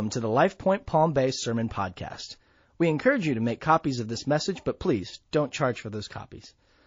to the LifePoint Palm Bay Sermon Podcast. We encourage you to make copies of this message, but please don't charge for those copies.